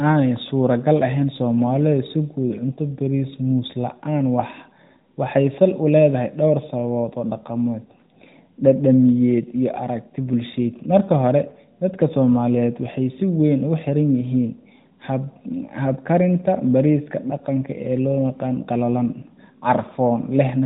aanay suuragal ahayn in Soomaalidu si guud u cunto bariiska muslaan waxay sal u leedahay dhowr sababood oo dhaqameed, dhadhamiyeed, iyo aragti bulsheed. Marka hore, dadka Soomaaliyeed waxay si weyn ugu xiran yihiin habkarinta bariiska dhaqanka ah oo ah mid qalalan, carfoon, lehna